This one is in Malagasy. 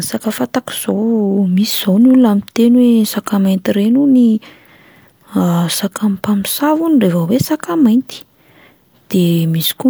ny saka fantako izao, misy izao ny olona miteny hoe saka mainty ireny hony sakan'ny mpamosavy hono raha vao hoe saka mainty, de misy koa